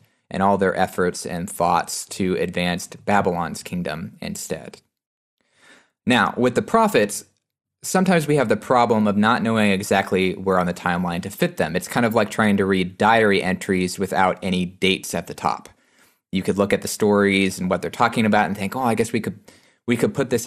and all their efforts and thoughts to advance Babylon's kingdom instead. Now, with the prophets, sometimes we have the problem of not knowing exactly where on the timeline to fit them. It's kind of like trying to read diary entries without any dates at the top. You could look at the stories and what they're talking about and think, "Oh, I guess we could we could put this